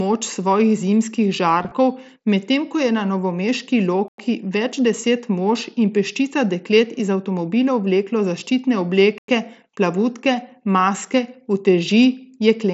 moč svojih zimskih žarkov, medtem ko je na novomeški Loki več deset mož in peščica deklet iz avtomobilov vleklo zaščitne obleke, plavutke, maske, uteži,